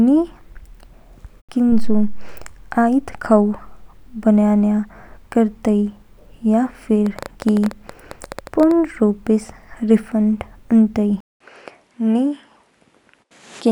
नि किजू आईद खाऊ बनयानया करताई या फिर कि पूर्ण रूपीस रिफंड उनतेई? नि किन